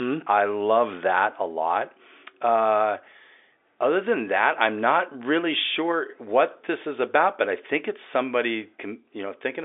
mm-hmm. i love that a lot uh, other than that i'm not really sure what this is about but i think it's somebody you know thinking